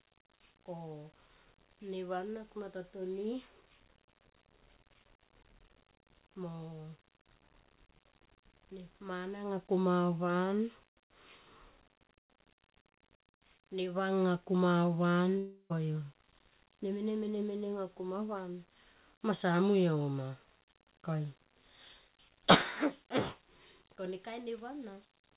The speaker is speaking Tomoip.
ko neva ana kuma ta toni mo ne mana anga kumavan neva nga kumavan koyu ne mene, mene, mene nga kumavan kumasa mui auma, koyu. kone kain neva na